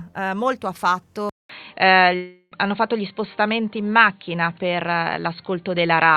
eh, molto ha fatto, eh, hanno fatto gli spostamenti in macchina per l'ascolto della radio,